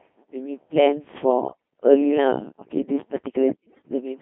maybe plan for early lah okay these particular days like maybe